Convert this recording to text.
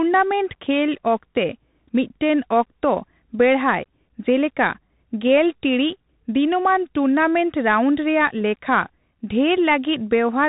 tournament ᱠᱷᱮᱹᱞ ᱚᱠᱛᱮ, ᱢᱤᱫᱴᱟᱝ ᱚᱠᱛᱚ ᱵᱮᱲᱦᱟᱭ, ᱡᱮᱞᱮᱠᱟ ᱑᱐ ᱴᱤᱲᱤᱡ, ᱫᱤᱱᱟᱹᱢᱟᱱ ᱴᱩᱨᱱᱟᱢᱮᱱᱴ ᱨᱟᱣᱩᱱᱰ ᱨᱮᱭᱟᱜ ᱞᱮᱠᱷᱟ ᱰᱷᱮᱨ ᱞᱟᱹᱜᱤᱫ ᱵᱮᱣᱦᱟᱨ